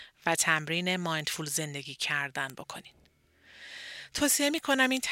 و تمرین مایندفول زندگی کردن بکنین. توصیه می کنم این